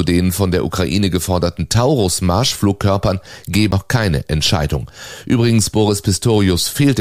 den von der Ukraine geforderten Taurus-Marschflugkörpern gebe noch keine Entscheidung. Übrigens, Boris Pistorius fehlt